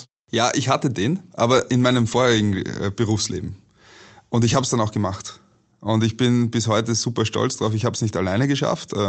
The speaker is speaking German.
Ja, ich hatte den, aber in meinem vorherigen äh, Berufsleben. Und ich habe es dann auch gemacht. Und ich bin bis heute super stolz drauf. Ich habe es nicht alleine geschafft,